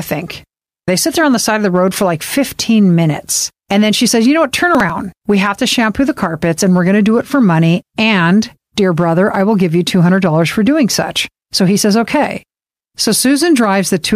think. They sit there on the side of the road for like 15 minutes. And then she says, You know what? Turn around. We have to shampoo the carpets and we're going to do it for money. And, dear brother, I will give you $200 for doing such. So he says, Okay. So Susan drives the two